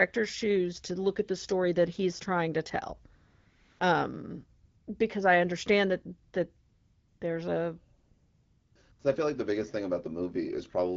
director's shoes to look at the story that he's trying to tell. Um, because I understand that, that there's a because I feel like the biggest thing about the movie is probably